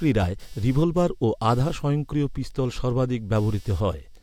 ক্রীড়ায় revolver ও আধা স্বয়ংক্রিয় পিস্তল সর্বাধিক ব্যবহৃত হয়।